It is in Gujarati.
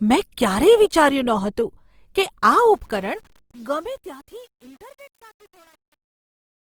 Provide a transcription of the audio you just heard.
મેં ક્યારેય વિચાર્યું નહોતું કે આ ઉપકરણ ગમે ત્યાંથી ઈન્ટરનેટ સાથે જોડાઈ શકે છે.